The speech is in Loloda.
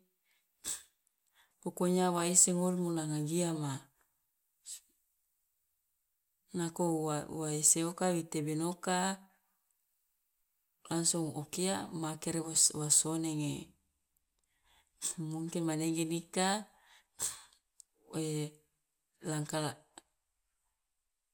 pokonya wa ese ngodumu nanga giama. Nako wa wa ese oka wi tebini oka, langsung o kia ma akere wos- wosi sonenge, mungkin manege dika langkah la